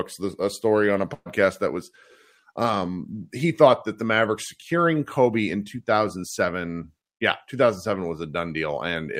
the, a story on a podcast that was, um, he thought that the Mavericks securing Kobe in 2007 yeah 2007 was a done deal and it